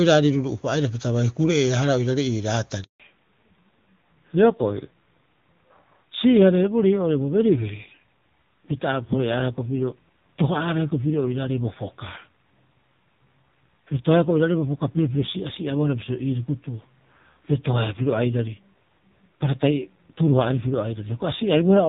oiraarei ruru'upa aira pita bai kure'ee'aahara oiraarei ii raatari. Hioko'i si'ii- hareeborii oo'ore bo beriberi, pita pore'aahara piro pita toha'aahara hioko'i pirio oiraarei bo poka. Piro tohaea oiraarei bo poka pirio piro si'asi'a bohara bisio, ii rukutuo piro tohaehara piro airari paratai tuuru- ha'aari piro airari. Hioko'i a si'abohara